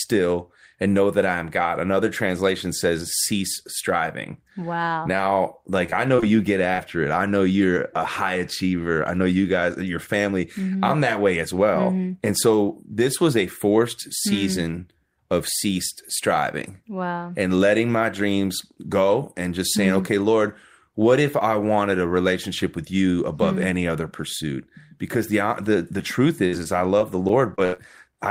still and know that I am God. Another translation says cease striving. Wow. Now, like I know you get after it. I know you're a high achiever. I know you guys, your family, mm-hmm. I'm that way as well. Mm-hmm. And so this was a forced hmm. season of ceased striving. Wow. And letting my dreams go and just saying, mm-hmm. okay, Lord, what if I wanted a relationship with you above mm-hmm. any other pursuit? Because the, uh, the the truth is is I love the Lord, but I